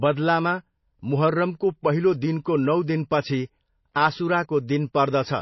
बदलामा, मुहर्रमको पहिलो दिनको नौ दिनपछि आसुराको दिन पर्दछ।